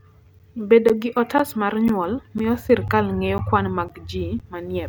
bedo gi otas mar nyuol miyo sirkal ngeyo kwan mag ji ma nie